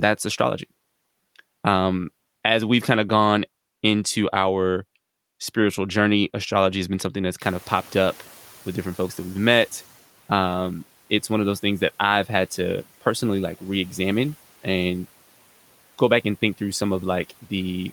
that's astrology. Um, as we've kind of gone into our spiritual journey, astrology has been something that's kind of popped up with different folks that we've met. Um, it's one of those things that I've had to personally like re examine and go back and think through some of like the